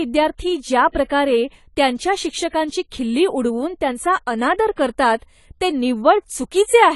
विद्यार्थी ज्या प्रकारे त्यांच्या शिक्षकांची खिल्ली उडवून त्यांचा अनादर करतात, ते निव्वळ चुकीचे